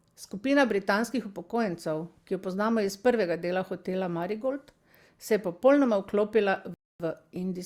Skupina britanskih upokojencev, ki jo poznamo iz prvega dela hotela Marigold, se je popolnoma vklopila v indijsko